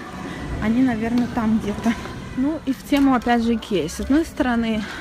Они, наверное, там где-то. Ну и в тему, опять же, кейс. С одной стороны,